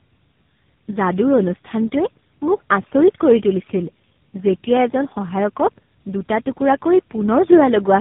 যাদুৰ অনুষ্ঠানটোৱে মোক আচৰিত কৰি তুলিছিল যেতিয়া এজন সহায়কক দুটা টুকুৰা কৰি পুনৰ জোৰা লগোৱা